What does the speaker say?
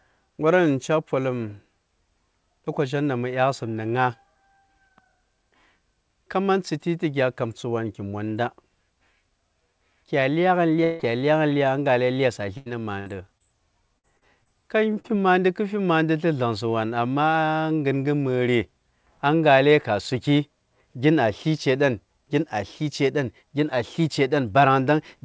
Ngərwon ɗaŋ ca: poləm, lokaci ɗaŋ mə ɗaghasəm nə ŋa, ka man tsiti tə gya kamtsə wa:n, ki monda, kya lya:ghn lya-kya lya:ghn lya wopm ngalai lyas a na: nə ma:nɗə, ka-yi fi ma:nɗə-kə fi ma:ndə tə zlənsə wa:n amma ŋən-gh mə:ri, a ngalai ka stlən tsitti, gin-a sli ce ɗan gin a sli ce ɗan-gin a sli ce ɗan baraŋdaŋ,